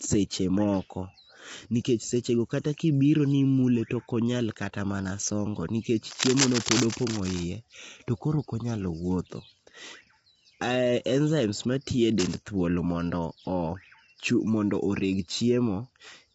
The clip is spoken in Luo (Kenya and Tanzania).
seche moko, nikech sechego kata kibiro ni imule to ok onyal kata mana songo nikech chiemono pod opong'o iye, to koro ok onyal wuotho. enzymes matiyo e dend thuol mondo oreg chiemo